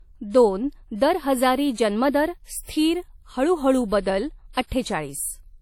दोन दर हजारी जन्मदर स्थिर हळू हळू बदल अठ्ठेचाळीस.